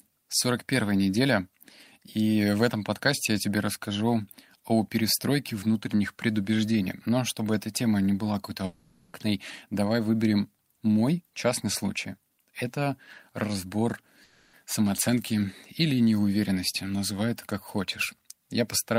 41-я неделя, и в этом подкасте я тебе расскажу о перестройке внутренних предубеждений. Но чтобы эта тема не была какой-то абстрактной, давай выберем мой частный случай. Это разбор самооценки или неуверенности, называй это как хочешь. Я постараюсь